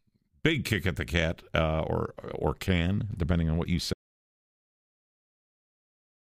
big kick at the cat uh, or, or can, depending on what you say,